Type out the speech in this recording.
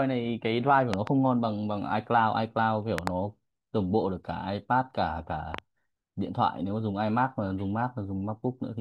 này cái drive của nó không ngon bằng bằng iCloud iCloud kiểu nó đồng bộ được cả iPad cả cả điện thoại nếu mà dùng iMac mà dùng Mac mà dùng MacBook nữa